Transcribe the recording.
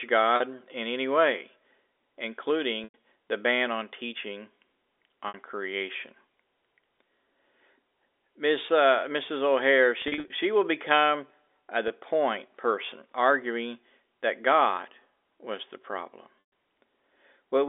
God in any way including the ban on teaching on creation. Miss uh, Mrs. O'Hair, she she will become uh, the point person arguing that God was the problem. What